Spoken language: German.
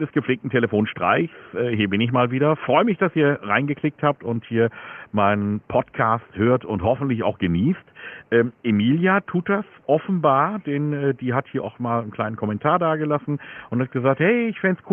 des gepflegten Telefonstreichs. Äh, hier bin ich mal wieder. Freue mich, dass ihr reingeklickt habt und hier meinen Podcast hört und hoffentlich auch genießt. Ähm, Emilia tut das offenbar, denn äh, die hat hier auch mal einen kleinen Kommentar dagelassen und hat gesagt: Hey, ich fände es